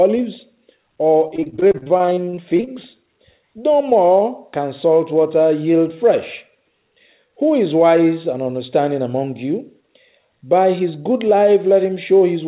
olives, or a grapevine figs? No more can salt water yield fresh. Who is wise and understanding among you? By his good life, let him show his